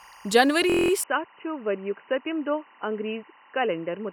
جَنؤری ستھ چھُ ؤریک سٔتِم دۄہ اَنگریزی کیلنڈَر مُطٲبِق۔